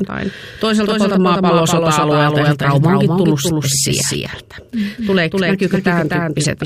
jostain toiselta puolta maapallon sota-alueelta ja se trauma onkin tullut sitten sieltä. Mm. Tulee näkyykö tämän tyyppiset